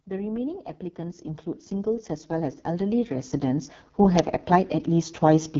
the remaining applicants include singles as well as elderly residents who have applied at least twice